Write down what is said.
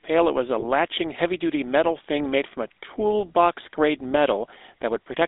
pail, it was a latching heavy duty metal thing made from a toolbox grade metal that would protect